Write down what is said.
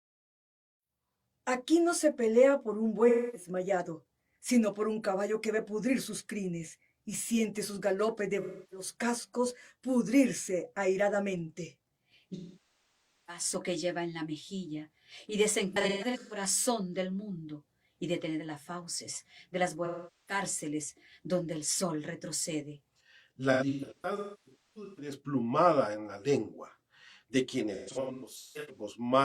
Aquí no se pelea por un buey desmayado, sino por un caballo que ve pudrir sus crines y siente sus galopes debajo cascos pudrirse airadamente. que lleva en la mejilla y desencadenad el corazón del mundo y detener las fauces de las voraces cárceles donde el sol retrocede. La libertad se pudre desplumada en la lengua de quienes son los siervos más